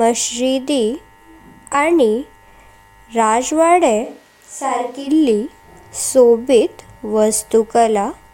मश्जिदी आनी राजवाडे सारकिल्लि सोबित वास्तुकला